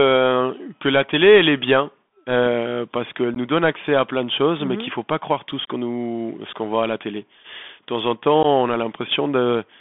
que, que la télé, elle est bien, euh, parce qu'elle nous donne accès à plein de choses, mais mhm. qu'il faut pas croire tout ce qu'on nous, ce qu'on voit à la télé. De temps en temps, on a l'impression de,